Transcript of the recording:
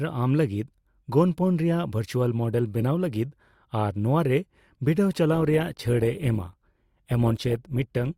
ᱟᱢᱞᱟᱹᱜᱤᱫ ᱜᱚᱱᱯᱚᱱ ᱨᱮᱭᱟᱜ virtual model ᱵᱮᱱᱟᱣ ᱞᱟᱜᱤᱫ ᱟᱨ ᱱᱚᱣᱟ ᱨᱮ ᱵᱤᱰᱟᱹᱣ ᱪᱟᱞᱟᱣ ᱨᱮᱭᱟᱜ ᱪᱷᱟᱹᱲᱼᱮ ᱮᱢᱟ, ᱮᱢᱚᱱ ᱪᱮᱫ ᱢᱤᱫᱴᱟᱝ